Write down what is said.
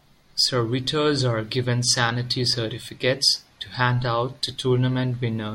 Servitors are given Sanity Certificates to hand out to tournament winners.